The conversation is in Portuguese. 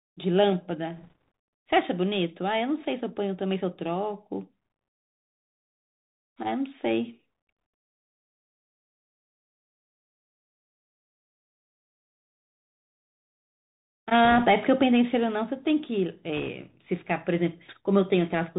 De lâmpada? Você acha bonito? Ah, eu não sei se eu ponho também, se eu troco. Ah, eu não sei. Ah, tá. É porque o pendente, querendo ou não, você tem que é, se ficar, por exemplo, como eu tenho aquelas